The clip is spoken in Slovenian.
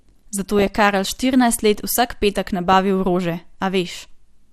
Zato je Karl štirinajst let vsak petek nabavil rože, a veš.